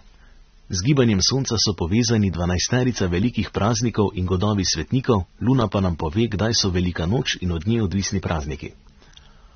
Z gibanjem sonca so povezani dvanajsterica velikih praznikov in godovi svetnikov, luna pa nam pove, kdaj so velika noč in od nje odvisni prazniki.